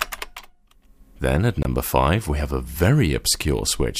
Then at number 5 we have a very obscure switch